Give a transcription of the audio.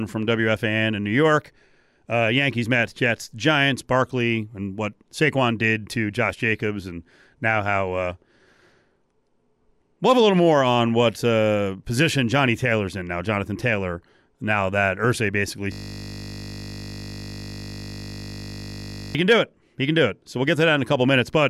from WFAN in New York. Uh, Yankees, Mets, Jets, Giants, Barkley, and what Saquon did to Josh Jacobs, and now how. Uh, we'll have a little more on what uh, position Johnny Taylor's in now, Jonathan Taylor, now that Irsay basically can do it. He can do it. So we'll get to that in a couple minutes. But,